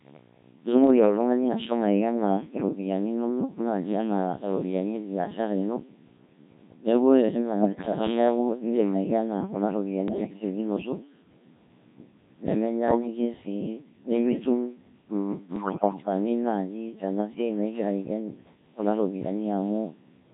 itumoki oltung'ani ashomo aikena iropiyiani inonok naaji enaa iropiyiani e biashara ino neeku ore tina rishata neeku indim aikena kuna ropiyiani tesiokinoto nemanyanyikie sii nemitum im imakosani naaji tena siai naa igira aiken kuna ropiyiani amu